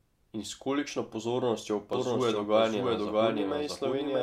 In s kolikšno pozornostjo opazuje dogajanje na zahodni meji Slovenija?